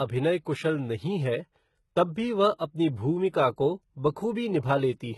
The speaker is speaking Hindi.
अभिनय कुशल नहीं है, तब भी वह अपनी भूमिका को बखूबी निभा लेती